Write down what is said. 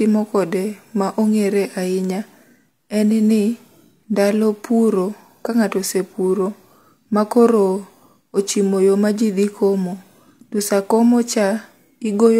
kode ma ongére ahinya, en ni ndalo puro, ka ngáto osepuro ma koro ochimo yo ma ji dhi komo. To sa komo cha, igoyo